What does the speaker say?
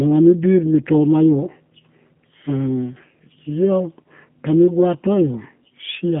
manga me bir me toma yo, ah yo kame gua tua yo siam.